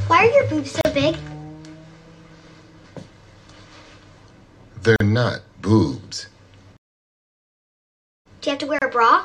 Why are your boobs so big? They're not boobs. Do you have to wear a bra?